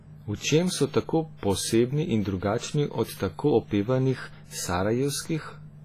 V čem so tako posebni in drugačni od tako opevanih sarajevskih?